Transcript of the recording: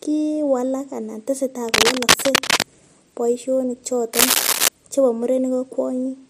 kowalak anan tesetai kowolokse boishonik choton chebo murenik ak kwonyik